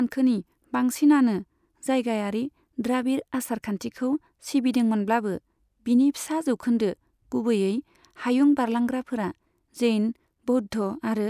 सानखोनि बांसिनानो जायगायारि द्राबिड़ आसार खान्थिखौ सिबिदोंमोनब्लाबो, बिनि फिसा जौखोन्दो, गुबैयै हायुं बारलांग्राफोरा, जैन, बौद्ध आरो